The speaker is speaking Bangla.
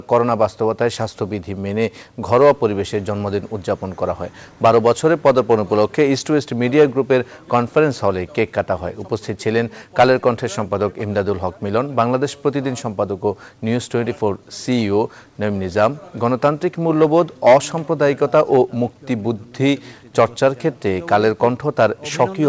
করোনা বাস্তবতায় স্বাস্থ্যবিধি মেনে ঘরোয়া পরিবেশে জন্মদিন উদযাপন করা হয় বারো বছরে পদার্পণ উপলক্ষে ইস্ট ওয়েস্ট মিডিয়া গ্রুপের কনফারেন্স হলে কেক কাটা হয় উপস্থিত ছিলেন কালের কণ্ঠের সম্পাদক ইমদাদুল হক মিলন বাংলাদেশ প্রতিদিন সম্পাদক সম্পাদক ও news twenty four CEO Nuaym Nizam গণতান্ত্রিক মূল্যবোধ অসাম্প্রদায়িকতা ও মুক্তিবুদ্ধি চর্চার ক্ষেত্রে কালের কণ্ঠ তার স্বকীয়